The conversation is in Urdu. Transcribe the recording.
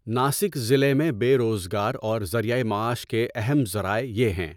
ناسک ضلع میں بے روزگار اور ذریعۂ معاش کے اہم ذرائع یہ ہیں۔